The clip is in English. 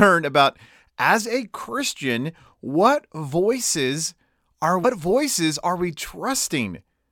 about as a Christian, what voices are we What voices are we trusting?